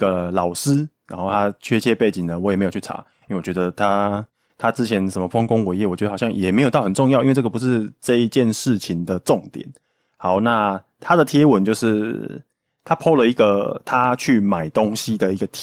个老师，然后他确切背景呢，我也没有去查，因为我觉得他他之前什么丰功伟业，我觉得好像也没有到很重要，因为这个不是这一件事情的重点。好，那他的贴文就是他 PO 了一个他去买东西的一个